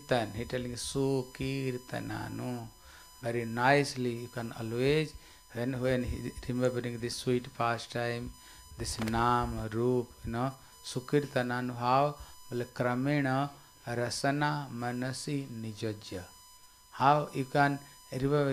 Kirtan, Very nicely, you can always when when he, remembering this sweet pastime, this naam, Roop, you know, Sukirtanan, how Kramena, Rasana, Manasi, Nijajya. How you can, remembering